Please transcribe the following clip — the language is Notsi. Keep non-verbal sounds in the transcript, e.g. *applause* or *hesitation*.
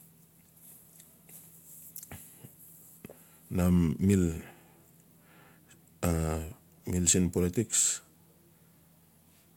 *hesitation* num mil *hesitation* mil siin polotics